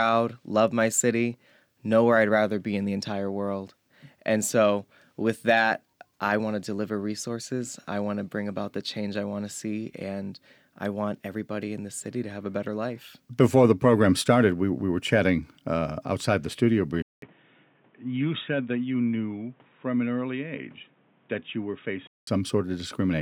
proud, love my city, nowhere I'd rather be in the entire world. And so, with that, I want to deliver resources. I want to bring about the change I want to see. And I want everybody in the city to have a better life. Before the program started, we, we were chatting uh, outside the studio briefly. You said that you knew from an early age that you were facing some sort of discrimination?